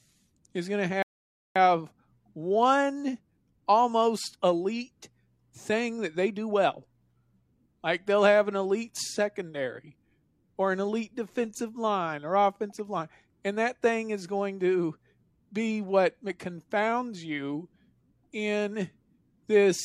is going to have one almost elite thing that they do well. Like they'll have an elite secondary or an elite defensive line or offensive line. And that thing is going to be what confounds you in this,